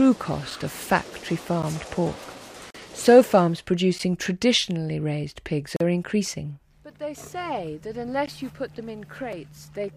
cost of factory farmed pork, so farms producing traditionally raised pigs are increasing. But they say that unless you put them in crates, they